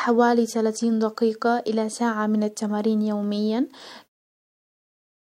حوالي تلاتين دقيقة الى ساعة من التمارين يوميا. يمكن ان تشمل هذه